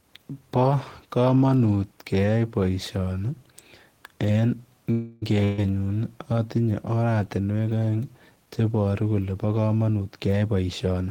Bo kamanut keyai boisioni, en keretnyuun atinyei oratinweek aeng che baruu kole bo kamanuut keyai boisioni,